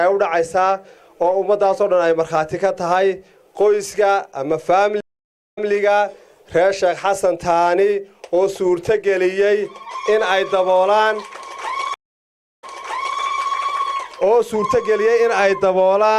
ay u dhacaysaa oo ummaddaasoo dhan ay markhaati ka tahay qoyska ama faamiliga reer sheekh xasan taani oo suurtogeliyey in ay daboolaan oo suurtogeliyey in ay daboolaan